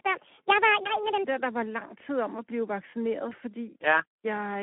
spørger Jeg, var, er en af dem der, der var lang tid om at blive vaccineret, fordi ja. jeg,